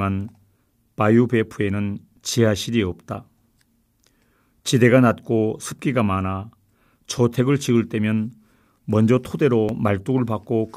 바이오베프에는 지하실이 없다. 지대가 낮고 습기가 많아 저택을 지을 때면 먼저 토대로 말뚝을 박고그